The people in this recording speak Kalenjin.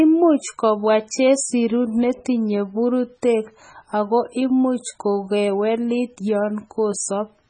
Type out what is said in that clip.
Imuch kobwa chesiru netinye bururtek ako imuch kokewelit yon kosob.